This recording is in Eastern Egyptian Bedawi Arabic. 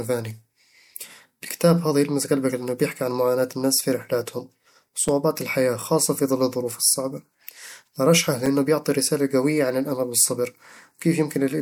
كنفاني الكتاب هذا يلمس قلبك لأنه بيحكي عن معاناة الناس في رحلاتهم وصعوبات الحياة، خاصة في ظل الظروف الصعبة أرشحه لأنه بيعطي رسالة قوية عن الأمل والصبر، وكيف يمكن